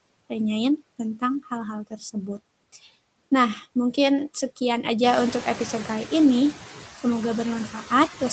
tanyain tentang hal-hal tersebut Nah, mungkin sekian aja untuk episode kali ini. Semoga bermanfaat.